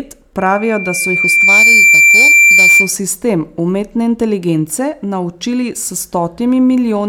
pravijo, da so jih ustvarili tako, da so sistem umetne inteligence naučili s stotimi milijoni